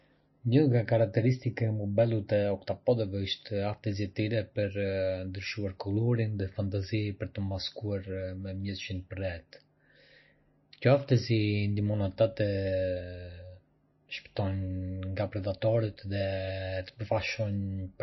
Një nga karateristike më bellu të oktapodëve është aftësia e tyre për të ndryshuar kulurin dhe fantasi për t'u maskuar me mjedisin përreth. Kjo aftësi i ndihmon ata të shpëtojnë nga predatoret dhe të befasojnë